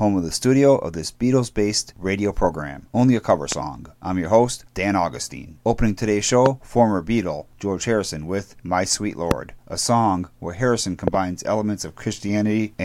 home of the studio of this Beatles based radio program, Only a Cover Song. I'm your host, Dan Augustine. Opening today's show, former Beatle George Harrison with My Sweet Lord, a song where Harrison combines elements of Christianity